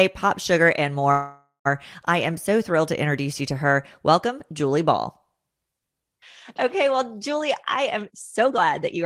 Pop Sugar, and more. I am so thrilled to introduce you to her. Welcome, Julie Ball. Okay, well, Julie, I am so glad that you